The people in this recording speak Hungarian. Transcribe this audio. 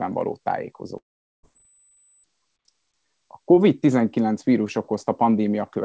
való tájékozódást. COVID-19 vírus okozta pandémia